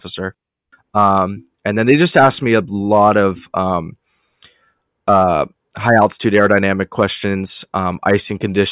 officer. Um, and then they just asked me a lot of um, uh, high altitude aerodynamic questions, um, icing